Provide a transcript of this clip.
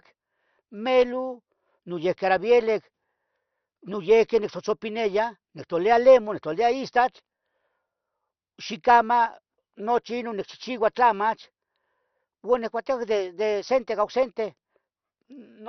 melun, noyihqui ara vielic, noyihqui. nictzohtzopeniya, nectlolilia lemon, nectlolilia istatl Xicama nochi inun nicchihchiua tlamach uon niccuhtecah. de sente a oc sente